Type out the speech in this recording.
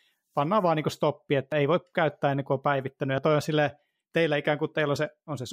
pannaan vaan niin stoppi, että ei voi käyttää ennen kuin on päivittänyt ja toi on silleen, teillä ikään kuin teillä on se, on se